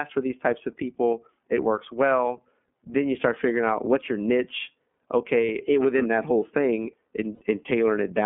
for these types of people. It works well. Then you start figuring out what's your niche. Okay, it, mm-hmm. within that whole thing and, and tailoring it